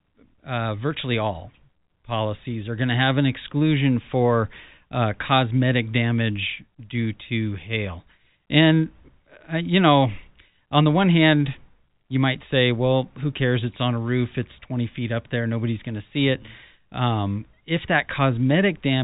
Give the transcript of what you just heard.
uh, virtually all policies are going to have an exclusion for uh, cosmetic damage due to hail. And, uh, you know, on the one hand, you might say, well, who cares? It's on a roof. It's 20 feet up there. Nobody's going to see it. Um, if that cosmetic